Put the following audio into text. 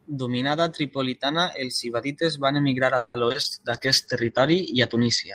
Dominada Tripolitana els ibadites van emigrar a l'oest d'aquest territori i a Tunísia.